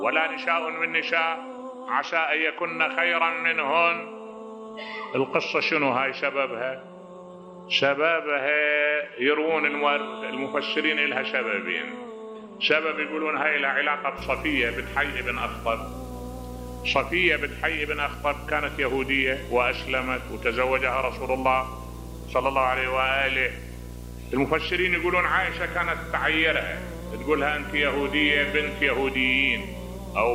ولا نساء من نساء عسى أن يكن خيرا منهن القصة شنو هاي شبابها شبابها يروون المفسرين لها سببين سبب يقولون هاي لها علاقة بصفية بنت حي بن أخطب صفية بنت حي بن أخطب كانت يهودية وأسلمت وتزوجها رسول الله صلى الله عليه وآله المفسرين يقولون عائشة كانت تعيرها تقولها أنت يهودية بنت يهوديين أو